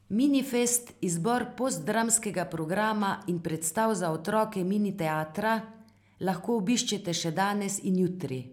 Minifest, izbor postdramskega programa in predstav za otroke Mini teatra, lahko obiščete še danes in jutri.